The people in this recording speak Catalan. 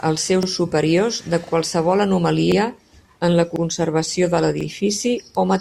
als seus superiors de qualsevol anomalia en la conservació de l'edifici o